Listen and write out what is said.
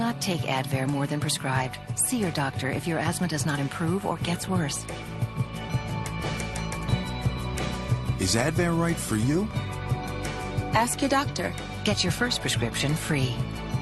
not take Advair more than prescribed. See your doctor if your asthma does not improve or gets worse. Is Advair right for you? Ask your doctor. Get your first prescription free.